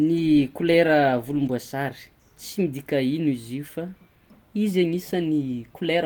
Ny kolera volomboasary, tsy midika ino izy io fa izy anisan'ny kolera